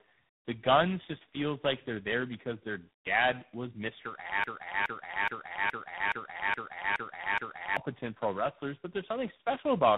The Gunns just feels like they're there because their dad was Mr. Ass competent pro wrestlers, but there's something special about